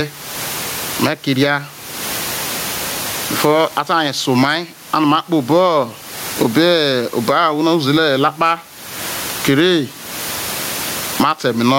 me̠ keria before a te nwane se omai ano ma kpobo obei obo ahwonọ awuzou elakpa kere ma ta eme nọ